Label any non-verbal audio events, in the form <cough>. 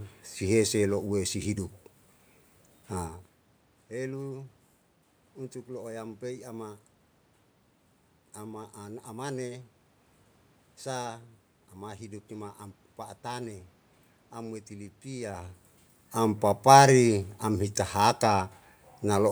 si hese lo'ue si hidup, <hesitation> helu untuk lo'o yampei ama, ama an amane sa ama hidup cuma am pa'atane am weti lipia am papari am hita hata na